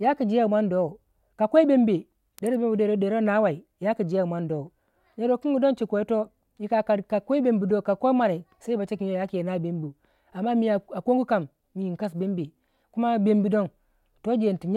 ya ki deruwai mwan dou ka kwai bembe deruwei bembi do nawei ya ku jewei mwan do ma yi ka nerwukanke yika chika to yito ka kwe bembe cewe kin yaki ya nawei bembe mi akogu kam mii inkasi bembe kuma bembe don toh jeni tu